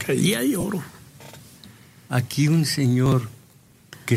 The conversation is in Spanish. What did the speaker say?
Aquí hay oro. Aquí un señor que